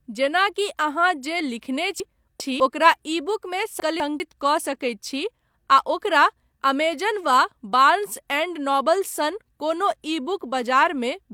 जेना कि अहाँ जे लिखने छी ओकरा ईबुकमे संकलित कऽ सकैत छी आ ओकरा अमेजन वा बार्न्स एंड नोबल्स सन कोनो ईबुक बाजारमे